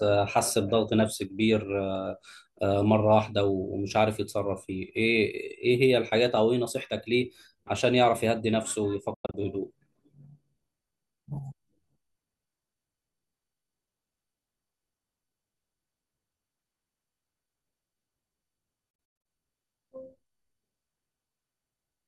آه، حس بضغط نفسي كبير آه، آه، مره واحده ومش عارف يتصرف فيه ايه ايه هي الحاجات او ايه نصيحتك ليه عشان يعرف يهدي نفسه ويفكر بهدوء